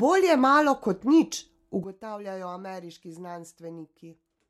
Bolje malo kot nič, ugotavljajo ameriški znanstveniki.